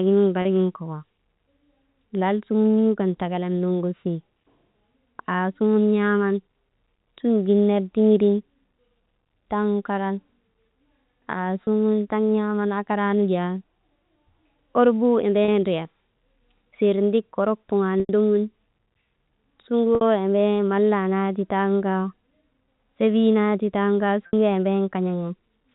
giniŋ barigin kokon, lala sugun n̰uu kan takalan noŋosin aasuŋun n̰aaman suugin ner tiŋirin taŋ karan aasuŋun taŋ n̰aaman akaraanu jaa orbuu embee ndriyan, sirndik kodrok kuŋaal ndogun, suŋoo embee mallaa naa ti tankaa, sebii naa ti taan kaa, suŋoo emben ken̰eŋan, «